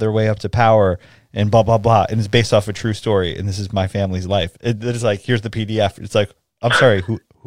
their way up to power and blah blah blah. And it's based off a true story, and this is my family's life. It, it's like here's the PDF. It's like I'm sorry, who